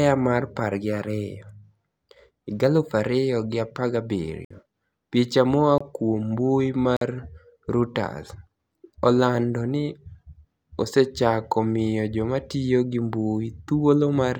mar par gi ariyo 2017 Picha moa kuom mbui mar Reuters olanido nii osechako miyo joma tiyo gi mbui thuolo mar